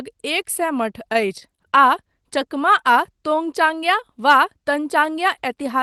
एक सए मठ अछि आ चकमा आ तोङ्गचाङ्ग्या वा तन्चाङ्ग्या ऐतिहासिक